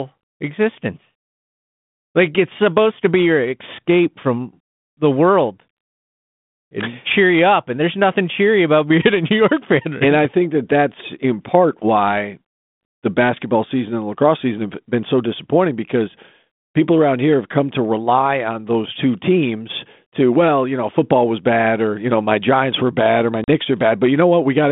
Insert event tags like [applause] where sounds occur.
existence. Like it's supposed to be your escape from the world and cheer you up. And there's nothing cheery about [laughs] being a New York fan. Right and I think that that's in part why the basketball season and the lacrosse season have been so disappointing because people around here have come to rely on those two teams to well you know football was bad or you know my giants were bad or my knicks are bad but you know what we got